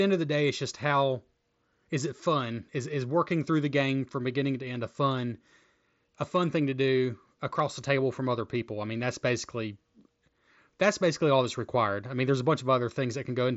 end of the day, it's just how is it fun? Is is working through the game from beginning to end a fun a fun thing to do across the table from other people? I mean, that's basically that's basically all that's required. I mean, there's a bunch of other things that can go into